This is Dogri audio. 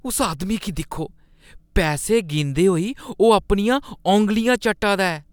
उस आदमी गी दिक्खो। पैसे गिनदे होई ओह् अपनियां औंगलियां चट्टा दा ऐ।